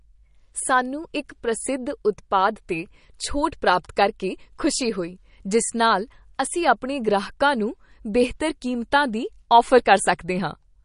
ਸਾਨੂੰ ਇੱਕ ਪ੍ਰਸਿੱਧ ਉਤਪਾਦ 'ਤੇ ਛੋਟ ਪ੍ਰਾਪਤ ਕਰਕੇ ਖੁਸ਼ੀ ਹੋਈ, ਜਿਸ ਨਾਲ ਅਸੀਂ ਆਪਣੇ ਗ੍ਰਾਹਕਾਂ ਨੂੰ ਬਿਹਤਰ ਕੀਮਤਾਂ ਦੀ ਔਫ਼ਰ ਕਰ ਸਕਦੇ ਹਾਂ।